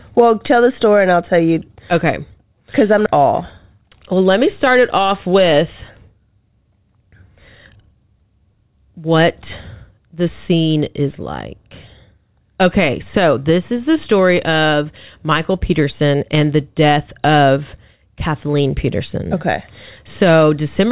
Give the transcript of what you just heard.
well, tell the story and I'll tell you. Okay. Because I'm all. Well, let me start it off with what the scene is like. Okay, so this is the story of Michael Peterson and the death of Kathleen Peterson. Okay. So, December